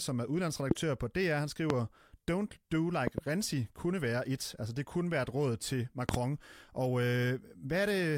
som er udlandsredaktør på DR, han skriver, Don't do like Renzi kunne være et, altså det kunne være et råd til Macron. Og øh, hvad er det,